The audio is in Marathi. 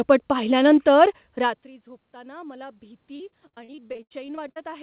पाहिल्यानंतर रात्री झोपताना मला भीती आणि बेचैन वाटत आहे.